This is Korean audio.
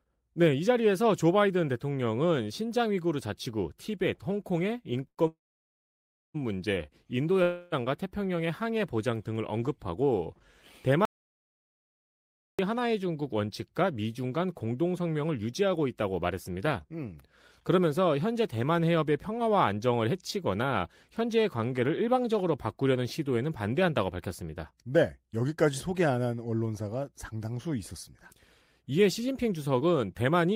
네, 이 자리에서 조 바이든 대통령은 신장 위구르 자치구, 티벳, 홍콩의 인권 문제, 인도양과 태평양의 항해 보장 등을 언급하고 대만 하나의 중국 원칙과 미중 간 공동 성명을 유지하고 있다고 말했습니다. 음. 그러면서 현재 대만 해협의 평화와 안정을 해치거나 현재의 관계를 일방적으로 바꾸려는 시도에는 반대한다고 밝혔습니다. 네, 여기까지 소개 안 한 언론사가 상당수 있었습니다. 이에 시진핑 주석은 대만이